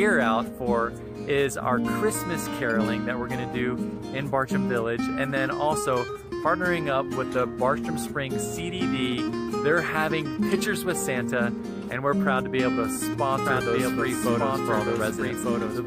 ear out for is our Christmas caroling that we're going to do in Bartram Village, and then also partnering up with the Bartram Springs CDD. They're having Pictures with Santa, and we're proud to be able to sponsor those free photos for all the residents. So